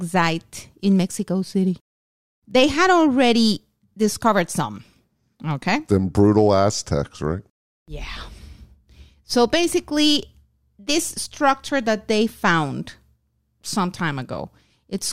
site in Mexico City. They had already discovered some. Okay. Them brutal Aztecs, right? Yeah. So basically, this structure that they found some time ago, it's